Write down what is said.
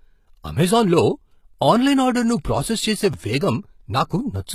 అమెజాన్లో ఆన్లైన్ ఆర్డర్ను ప్రాసెస్ చేసే వేగం నాకు